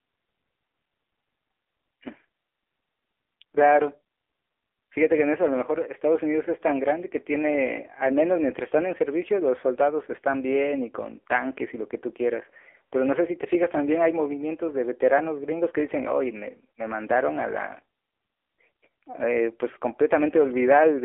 Mm, Claro. Fíjate que en eso a lo mejor Estados Unidos es tan grande que tiene, al menos mientras están en servicio, los soldados están bien y con tanques y lo que tú quieras. Pero no sé si te fijas, también hay movimientos de veteranos gringos que dicen, oye, me, me mandaron a la, eh, pues completamente olvidado y